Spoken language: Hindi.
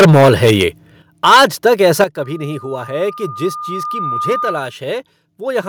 मॉल है ये। आज तक ऐसा कभी नहीं हुआ है कि जिस चीज़ की मुझे तलाश है, वो यहाँ